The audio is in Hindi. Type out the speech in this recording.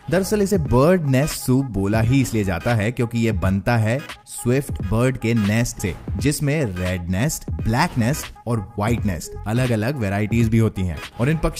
दरअसल इसे बर्ड नेस्ट सूप बोला ही इसलिए जाता है क्योंकि ये बनता है स्विफ्ट बर्ड के नेस्ट से जिसमें रेड नेस्ट ब्लैक नेस्ट और व्हाइट नेस्ट अलग अलग वेराइटीज भी होती हैं और इन पक्षियों